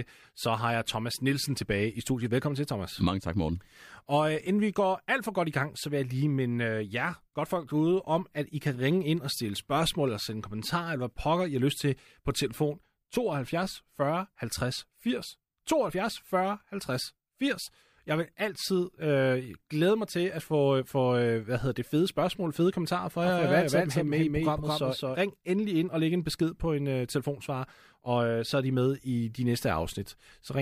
så har jeg Thomas Nielsen tilbage i studiet. Velkommen til, Thomas. Mange tak, morgen. Og øh, inden vi går alt for godt i gang, så vil jeg lige minde øh, jer, godt folk ude, om at I kan ringe ind og stille spørgsmål eller sende kommentarer, eller hvad pokker I har lyst til på telefon 72 40 50 80. 72 40 50 80. Jeg vil altid øh, glæde mig til at få, øh, få øh, hvad hedder det, fede spørgsmål, fede kommentarer for jer. Jeg vil altid have dem her med i programmet, så ring endelig ind og læg en besked på en øh, telefonsvar, og øh, så er de med i de næste afsnit. Så